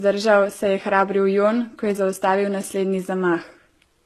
zdržal, se je hrabril Jon, ko je zaustavil naslednji zamah.